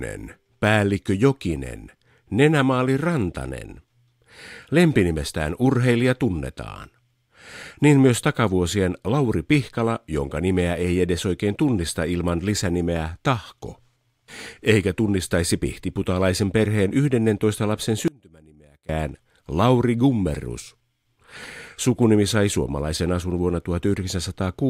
päällikkö Jokinen, nenämaali Rantanen – Lempinimestään urheilija tunnetaan. Niin myös takavuosien Lauri Pihkala, jonka nimeä ei edes oikein tunnista ilman lisänimeä Tahko. Eikä tunnistaisi pihtiputalaisen perheen 11 lapsen syntymänimeäkään Lauri Gummerus. Sukunimi sai suomalaisen asun vuonna 1906,